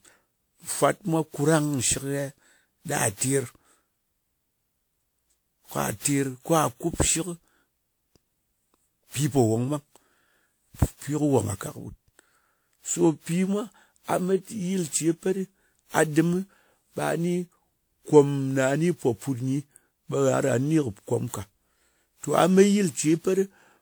fwat ma kurang shik ghe, ɗan gha ter, ko a ter, ka ater, kwa kup shik, pi pa won ɓang. Mpi kɨ won gha kak ɓut so pimwa a mat yilce pat, a dim, ɓa a ni kom nani pa put nyi ɓa a ni ki kom ka. Toha mat yil ce pat